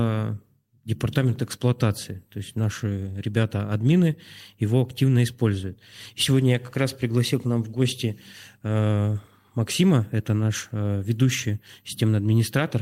департамент эксплуатации. То есть наши ребята-админы его активно используют. И сегодня я как раз пригласил к нам в гости э, Максима, это наш э, ведущий системный администратор,